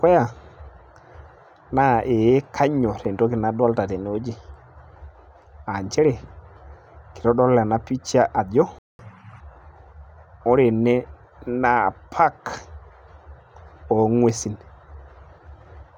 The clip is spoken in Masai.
dukuya naa ee kanyor entoki nadoolta tene wueji, aa nchere, kitodolu ena picha ajo, ore ene naa park oo ng'uesin.